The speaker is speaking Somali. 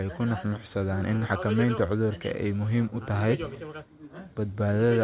ku nuuxnuuxsadeen in xakamaynta cudurku ay muhiim u tahay badbaadada